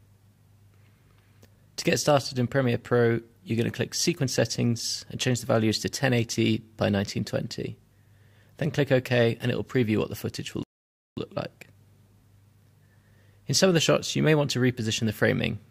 To get started in Premiere Pro, you're going to click Sequence Settings and change the values to 1080 by 1920. Then click OK and it will preview what the footage will look like. In some of the shots, you may want to reposition the framing.